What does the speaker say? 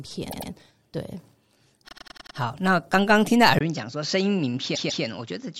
片。对，好，那刚刚听到阿云讲说声音名片，我觉得